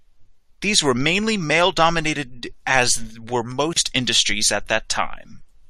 These were mainly male dominated as were most industries at that time.